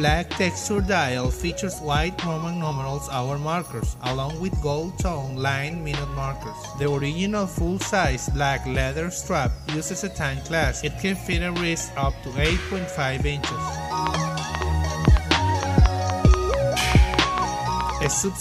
black texture dial features white Roman numerals hour markers along with gold tone line minute markers. The original full-size black leather strap uses a time clasp. It can fit a wrist up to 8.5 inches. A